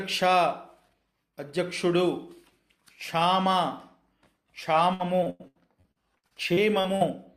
అధ్యక్షుడు క్షామ క్షామము క్షేమము